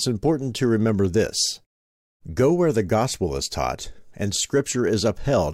important to remember this go where the gospel is taught, and Scripture is upheld